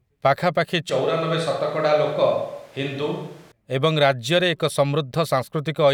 ପାଖାପାଖି ଚଉରାନବେ ଶତକଡ଼ା, ଲୋକ ହିନ୍ଦୁ ଏବଂ ରାଜ୍ୟରେ ଏକ ସମୃଦ୍ଧ ସାଂସ୍କୃତିକ